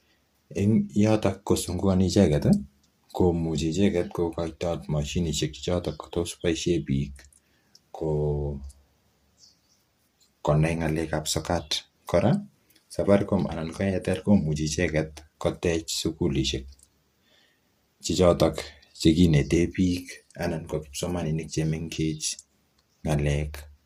En yuto kosungukani icheget komuche icheget kogaitot moshinishek che choto koboishen biik konai ng'alekab sokat. Kora Safaricom anan ko Airtel komuchi icheget kotech sugulishek che choto che kinetee biik anan kipsomaninik che mengechen ng'alekab